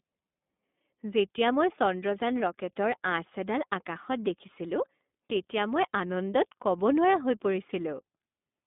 যেতিয়া মই চন্দ্ৰযান ৰকেটৰ আঁচ এডাল আকাশত দেখিছিলোঁ তেতিয়া মই আনন্দত ক'ব নোৱাৰা হৈ পৰিছিলোঁ।